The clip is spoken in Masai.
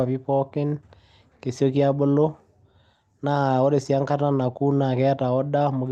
inkwapi pookin, kesioki abulu naa wore enkata nakuu naa keeta order amu